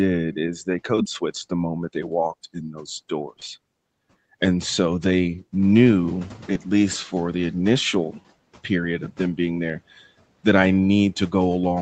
did is they code switched the moment they walked in those doors. And so they knew, at least for the initial period of them being there, that I need to go